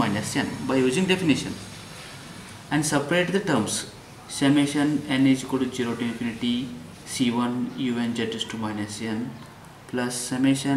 minus n by using definition and separate the terms summation n is equal to 0 to infinity c1 un z2 minus n plus summation